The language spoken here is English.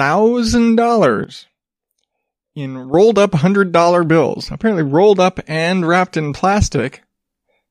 $9,000 in rolled up $100 bills, apparently rolled up and wrapped in plastic,